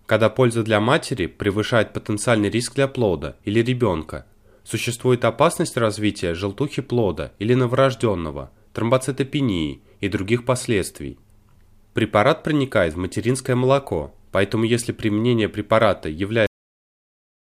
когда польза для матери превышает потенциальный риск для плода или ребенка. Существует опасность развития желтухи плода или новорожденного, тромбоцитопении и других последствий. Препарат проникает в материнское молоко, Поэтому если применение препарата является